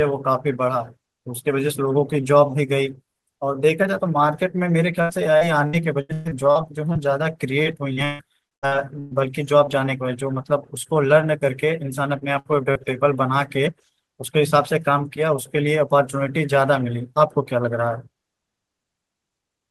है वो काफी बढ़ा तो उसके वजह से लोगों की जॉब भी गई और देखा जाए तो मार्केट में मेरे ख्याल से एआई आने की वजह से जॉब जो है ज्यादा क्रिएट हुई हैं अ, बल्कि जॉब जाने के बाद जो मतलब उसको लर्न करके इंसान अपने आप को एडेप्टेबल बना के उसके हिसाब से काम किया उसके लिए अपॉर्चुनिटी ज्यादा मिली आपको क्या लग रहा है